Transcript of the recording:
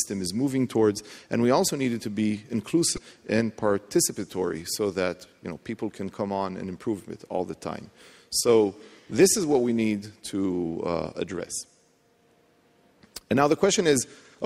system is moving towards. And we also need it to be inclusive and participatory so that you know, people can come on and improve it all the time. So this is what we need to uh, address. And now the question is,